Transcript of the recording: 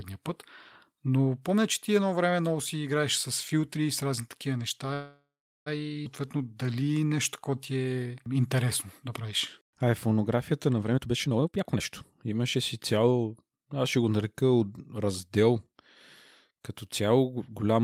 предния път. Но помня, че ти едно време много си играеш с филтри, с разни такива неща и съответно дали нещо, което ти е интересно да правиш. А е, фонографията на времето беше много яко нещо. Имаше си цяло, аз ще го нарека раздел, като цяло голяма